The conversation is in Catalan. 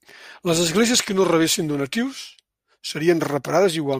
Les esglésies que no rebessin donatius serien reparades